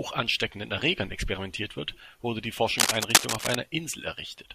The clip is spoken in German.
hochansteckenden Erregern experimentiert wird, wurde die Forschungseinrichtung auf einer Insel errichtet.